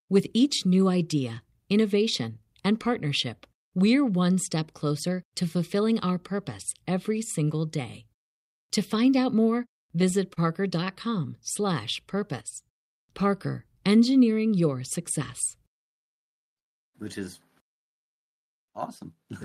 With each new idea, innovation, and partnership, we're one step closer to fulfilling our purpose every single day. To find out more, visit parker.com/purpose. Parker, engineering your success. Which is awesome. it